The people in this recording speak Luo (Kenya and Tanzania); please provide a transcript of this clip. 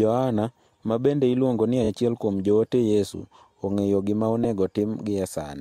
Joana, ma bende iluongo ni achiel kuom joote Yesu, ong'eyo gima onego otim gie sani.